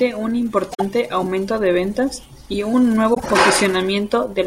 un importante aumento de ventas y un nuevo posicionamiento de